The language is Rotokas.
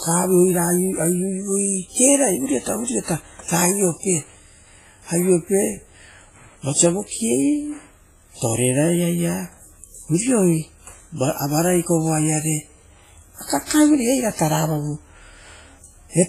pitokavo, oira oioiovoi. kerarai uriota, uriota ra aiope, aiope vosia vo kiei, toreai aia avarai kovoa iare. Kakaevure iratara avavoo